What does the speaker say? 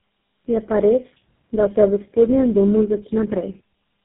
Je pa res, da se v spodnjem domu začne prej.